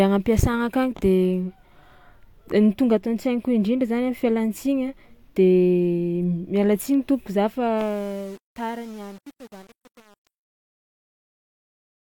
am-piasagna akagny de ny tonga ato an-tsaiko indrindra zany am'fialan-tsigny a de: miala tsiny tompoko za fa tara niany ty fa za ndraiky fa tsy hanampody eky za am'magnaraka ai.